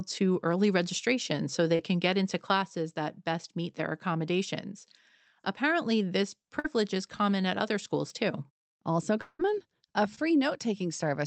to early registration so they can get into classes that best meet their accommodations. Apparently, this privilege is common at other schools too. Also common? a free note taking service